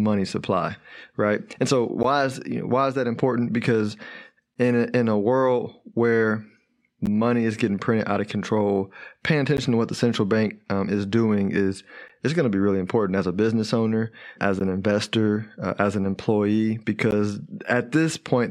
money supply, right? And so why is you know, why is that important? Because in a, in a world where money is getting printed out of control, paying attention to what the central bank um, is doing is it's going to be really important as a business owner, as an investor, uh, as an employee, because at this point,